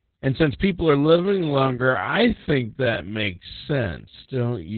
and since people are living longer, I think that makes sense, don't